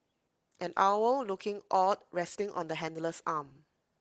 an owl looking awed resting on the handler's arm